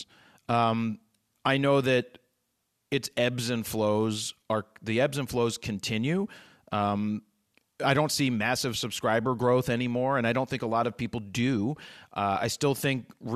Um, I know that its ebbs and flows are the ebbs and flows continue. Um, I don't see massive subscriber growth anymore, and I don't think a lot of people do. Uh, I still think